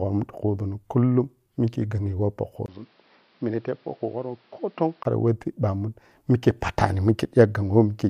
doshum ti kuzumnan kullum mikhe ghanyi meh pokuzun mineta ɓokhe mohro koton kharu weh cibbam mikhe patani mikhe ɓi ghan me mikhe